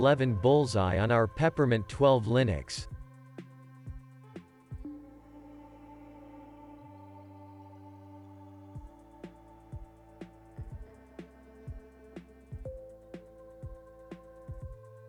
11 Bullseye on our Peppermint 12 Linux.